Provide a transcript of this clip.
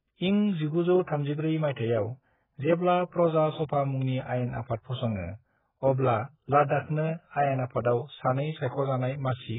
इं 1934 माइथायाव जेब्ला प्रजा सभा मुंनि आयेन आफाद फसङो, अब्ला लद्दाखनो आयेन आफादाव सानै सायख'जानाय मसि